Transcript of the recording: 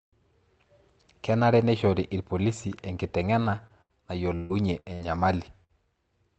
Kenare neishore irpolisi enkiteng'ena nayiolouny'ie enyamali